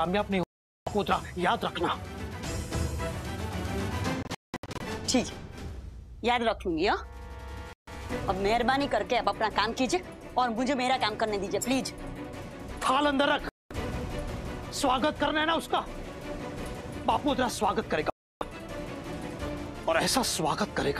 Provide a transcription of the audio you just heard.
कामयाब नहीं बापूतरा याद रखना ठीक याद लूंगी हाँ अब मेहरबानी करके अब अपना काम कीजिए और मुझे मेरा काम करने दीजिए प्लीज थाल अंदर रख स्वागत करना है ना उसका बापू स्वागत करेगा और ऐसा स्वागत करेगा